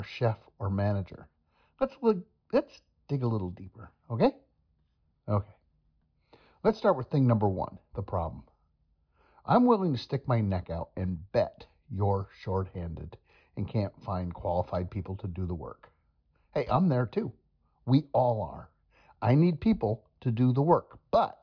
chef or manager, let's look, let's dig a little deeper, okay? Okay. Let's start with thing number one the problem. I'm willing to stick my neck out and bet you're shorthanded and can't find qualified people to do the work. Hey, I'm there too. We all are. I need people to do the work, but